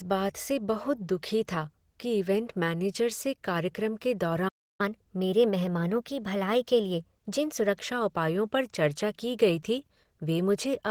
बात से बहुत दुखी था कि इवेंट मैनेजर से कार्यक्रम के दौरान मेरे मेहमानों की भलाई के लिए जिन सुरक्षा उपायों पर चर्चा की गई थी वे मुझे